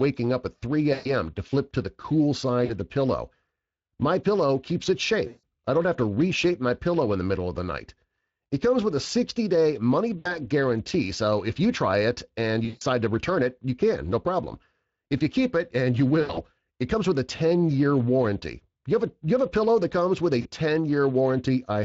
waking up at 3 a.m. to flip to the cool side of the pillow. My pillow keeps its shape. I don't have to reshape my pillow in the middle of the night. It comes with a 60-day money-back guarantee, so if you try it and you decide to return it, you can, no problem. If you keep it, and you will, it comes with a 10-year warranty, you have a, you have a pillow that comes with a 10-year warranty? I